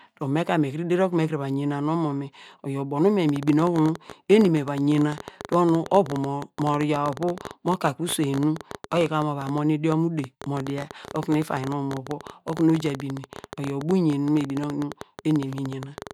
dor me ka mi kuru deri ubo nu mi kuru va yena nu omo me, oyo ubo nu me mi bene okunu eni meva yena tonu ovu yaw ovu, mo ka ke uswein nu oyi ka mo va mon idioni use mo dia okunu ifainy nonw mo vuo okunu oja bine, oyor ubo uyen nu mi binen okunu eni me yena.